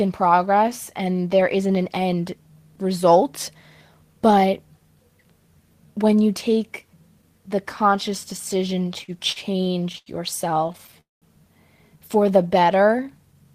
in progress and there isn't an end result. But when you take the conscious decision to change yourself for the better,